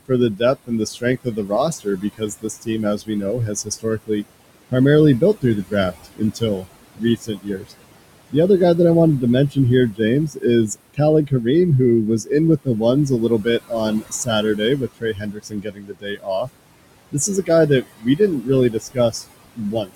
for the depth and the strength of the roster because this team, as we know, has historically primarily built through the draft until recent years. The other guy that I wanted to mention here, James, is Khalid Kareem, who was in with the ones a little bit on Saturday with Trey Hendrickson getting the day off. This is a guy that we didn't really discuss once.